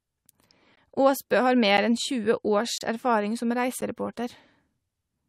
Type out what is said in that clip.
Aasbø har mer enn 20 års erfaring som reisereporter.